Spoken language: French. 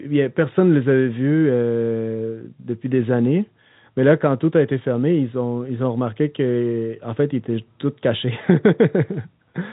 il- il- personne ne les avait vus euh, depuis des années. Mais là, quand tout a été fermé, ils ont, ils ont remarqué que en fait, ils étaient tous cachés.